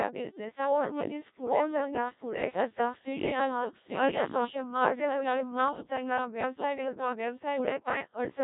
बिजनेसा खातीर कोण मनीस फुडें सरता तेका सब्सिडी आहा अर्दे पयशे माफ जातात तातुंत तेंका वेवसाय करपाक फुडें कांय अडचण